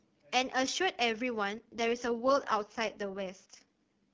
and assured everyone there is a world outside the west